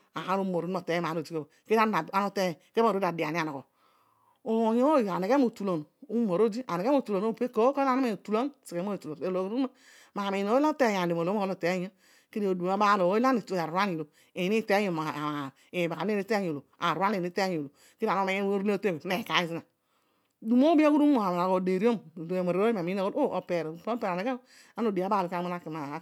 umor onuma oteinyo maan opobho kedio ana oruedio adii ani anogho oiy ōoy aneghe motulan umor odi, aneghe motulan ma miin oiy ho oteiyio maloghom aghol oteiyio kedio ezo bho adio bho abaal ō, aruruan iiho, iibaghami lo eena iteiy olo kedio ibha ana umiin bha arele natein puneekaiy ana. Dum ōobi aghudum adeeriom, emararōoy ōbhō emiin eghol aghadum to opeer aneghe ō. Adio bho abaal o kana ughol ana naki